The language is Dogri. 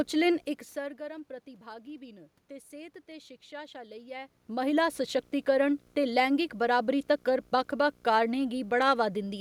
कोचलिन इक सरगरम प्रतिभागी बी न ते सेह्‌त ते शिक्षा शा लेइयै महिला सशक्तीकरण ते लैंगिक बराबरी तक्कर बक्ख बक्ख कारणें गी बढ़ावा दिंदियां